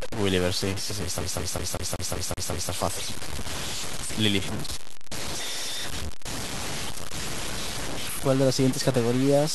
Gulliver, sí, sí, sí, esta es fácil. Lilliput. ¿Cuál de las siguientes categorías